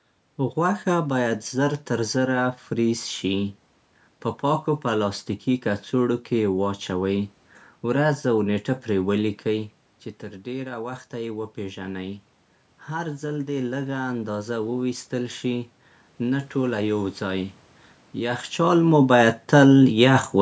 غوښه باید زر تر زره فریز شي. په پاکو پلاستیکي کڅوړو کې یې واچوئ. ورځ او نیټه پرې ولیکئ، چې تر ډېره وخته یې وپیژنئ. هر ځل دې لږه اندازه وویستل شي، نه ټوله یو ځای. یخچال مو باید تل یخ